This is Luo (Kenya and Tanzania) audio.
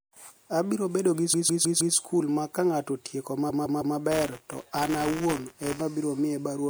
Abiro bedo gi skul ma ka nig'ato otieko maber, to ani awuoni ema abiro miye barua